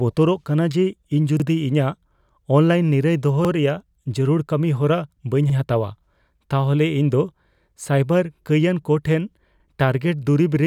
ᱵᱚᱛᱚᱨᱚᱜ ᱠᱟᱱᱟ ᱡᱮ ᱤᱧ ᱡᱩᱫᱤ ᱤᱧᱟᱜ ᱚᱱᱞᱟᱭᱤᱱ ᱱᱤᱨᱟᱹᱭ ᱫᱚᱦᱚ ᱨᱮᱭᱟᱜ ᱡᱟᱹᱨᱩᱲ ᱠᱟᱹᱢᱤ ᱦᱚᱨᱟ ᱵᱟᱹᱧ ᱦᱟᱛᱟᱣᱟ, ᱛᱟᱦᱚᱞᱮ ᱤᱧ ᱫᱚ ᱥᱟᱭᱵᱟᱨ ᱠᱟᱹᱭᱟᱱ ᱠᱚ ᱴᱷᱮᱱ ᱴᱟᱨᱜᱮᱴ ᱫᱩᱨᱤᱵ